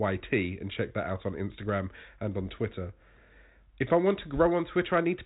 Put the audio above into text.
YT and check that out on Instagram and on Twitter. If I want to grow on Twitter, I need to